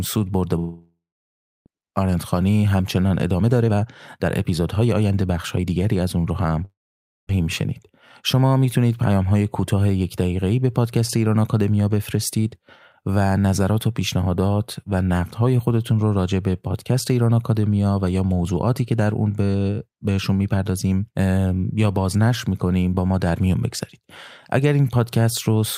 سود برده آرندخانی همچنان ادامه داره و در اپیزودهای آینده بخشهای دیگری از اون رو هم خواهیم شنید. شما میتونید پیام های کوتاه یک دقیقه به پادکست ایران آکادمیا بفرستید و نظرات و پیشنهادات و نقدهای خودتون رو راجع به پادکست ایران آکادمیا و یا موضوعاتی که در اون به بهشون میپردازیم یا بازنشر میکنیم با ما در میون بگذارید اگر این پادکست رو